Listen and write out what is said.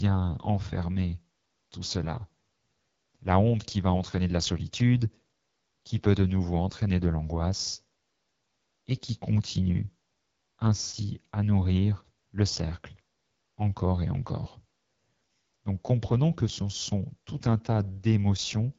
vient enfermer tout cela. La honte qui va entraîner de la solitude, qui peut de nouveau entraîner de l'angoisse, et qui continue ainsi à nourrir le cercle encore et encore. Donc comprenons que ce sont tout un tas d'émotions